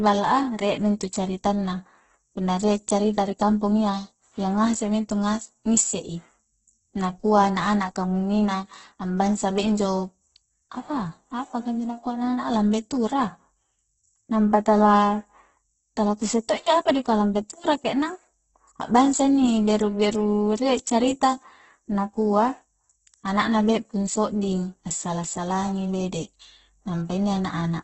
balla a rie mintu caritanna punna rie carita ri kampong iya iya ngasekmi intu ngisse i nakua ana'-ana' a kamunnina a'bangsa be' injo apa apaka nakua injo ana'-ana' a lambe turah nampa tala tala ku isse to injo apa dikua lambe turah ke'nang, a'bangsa inni beru-beru rie carita nakua ana'na be' pung sodding assala-salangi bede nampa inni ana'-ana'